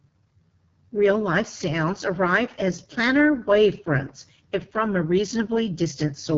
Real-life sounds arrive as planar wavefronts, if from a reasonably distant